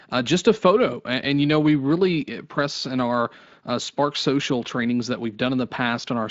uh, just a photo, and, and, you know we really uh, press in our uh, Spark Social trainings that we've done in the past on our